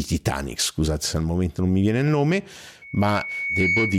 Titanic, scusate se al momento non mi viene il nome, ma devo